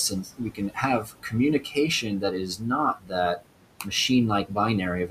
listen. We can have communication that is not that machine like binary if